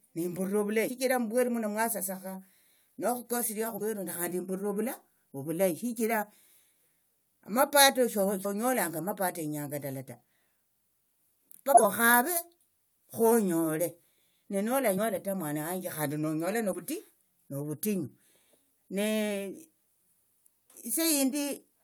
nembulira ovulayi shichira mumbweru muno mwasasikha nakhukasiriakhu mumbweru nekhandi imbulira ovulayi shichira amapato shonyolanga amapato inyanga ndala ta paka okhave khonyole nenolanyola ta mwana wanje khandi nonyola novutinyu isa yindi